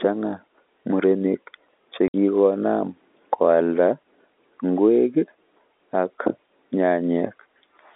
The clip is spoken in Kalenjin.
murenik chekigonaam koalda ngweek iih ak nyanyeek,